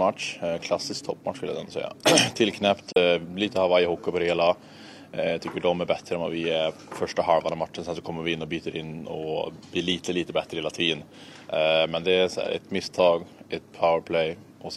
match. Eh, klassisk toppmatch skulle jag ändå säga. Tillknäppt, eh, lite Hawaii-hockey på det hela. Jag eh, tycker de är bättre än vad vi är första halvan av matchen. Sen så kommer vi in och byter in och blir lite, lite bättre hela tiden. Eh, men det är så här, ett misstag, ett powerplay och så